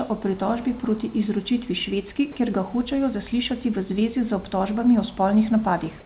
o pritožbi proti izročitvi Švedski, kjer ga hočejo zaslišati v zvezi z obtožbami o spolnih napadih.